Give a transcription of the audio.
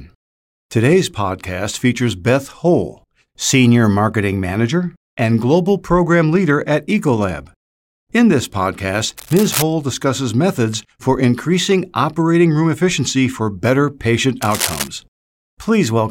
Today's podcast features Beth Hole, Senior Marketing Manager and Global Program Leader at Ecolab. In this podcast, Ms. Hole discusses methods for increasing operating room efficiency for better patient outcomes. Please